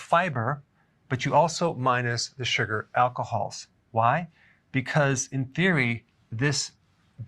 fiber, but you also minus the sugar alcohols. Why? Because in theory, this